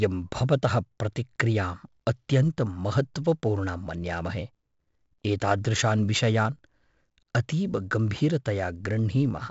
भवतः प्रतिक्रियाम् अत्यन्तं महत्त्वपूर्णां मन्यमाहे, एतादृशान् विषयान् अतीव गम्भीरतया गृह्णीमः।